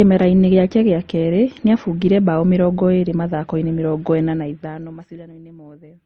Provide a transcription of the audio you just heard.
Kĩmera-inĩ gĩake gĩa kerĩ nĩ abũngire mbao mĩrongo ĩrĩ mathakoĩni mĩrongo ĩna na ithano macindanoĩni mothe.